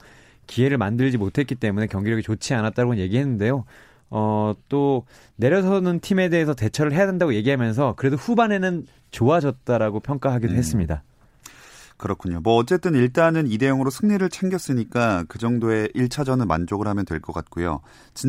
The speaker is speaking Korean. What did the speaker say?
기회를 만들지 못했기 때문에 경기력이 좋지 않았다고 얘기했는데요. 어, 또 내려서는 팀에 대해서 대처를 해야 된다고 얘기하면서 그래도 후반에는 좋아졌다라고 평가하기도 음. 했습니다. 그렇군요. 뭐 어쨌든 일단은 2대 0으로 승리를 챙겼으니까 그 정도의 1차전은 만족을 하면 될 것 같고요.